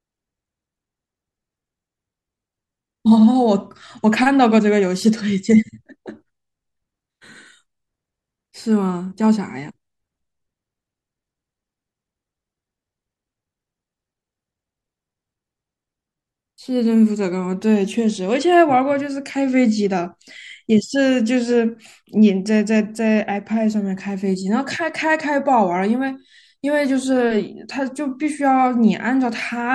哦，我我看到过这个游戏推荐，是吗？叫啥呀？是征服者刚刚对，确实，我以前还玩过，就是开飞机的，也是就是你在在在 iPad 上面开飞机，然后开开开不好玩儿，因为因为就是它就必须要你按照它